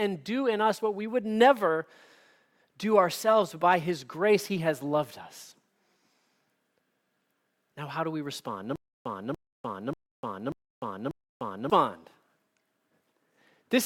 and do in us what we would never do ourselves. By His grace, He has loved us. Now, how do we respond? Number respond. This